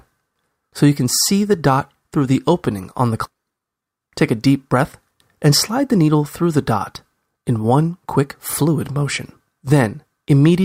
so you can see the dot through the opening on the Take a deep breath and slide the needle through the dot in one quick fluid motion. Then, immediately